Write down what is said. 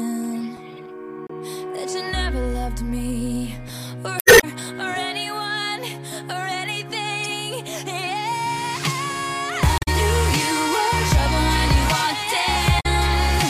in that you never loved me or